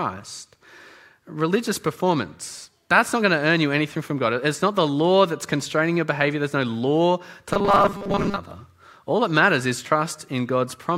Christ. Religious performance, that's not going to earn you anything from God. It's not the law that's constraining your behavior, there's no law to love one another. All that matters is trust in God's